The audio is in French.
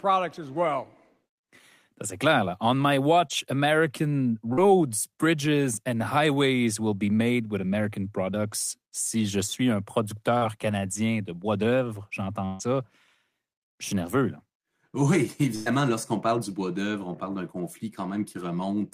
products as well. c'est clair, là. On my watch, American roads, bridges and highways will be made with American products. Si je suis un producteur canadien de bois d'œuvre, j'entends ça, je suis nerveux, là. Oui, évidemment, lorsqu'on parle du bois d'œuvre, on parle d'un conflit quand même qui remonte